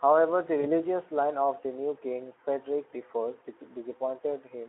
However the religious line of the new king, Frederick the First, disappointed him